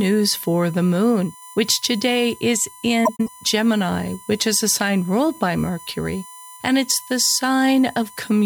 news for the moon, which today is in Gemini, which is a sign ruled by Mercury, and it's the sign of